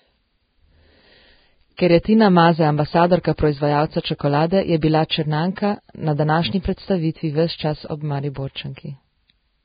Ker je Tina Maze ambasadorka proizvajalca čokolade, je bila Črnjanka na današnji predstavitvi ves čas ob Mariborčanki.